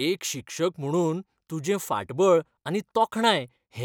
एक शिक्षक म्हुणून तुजें फाटबळ आनी तोखणाय